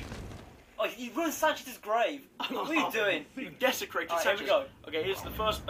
Oh, you ruined Sanchez's grave. what are you doing? You desecrated right, Sanchez. Here we go. Okay, here's the first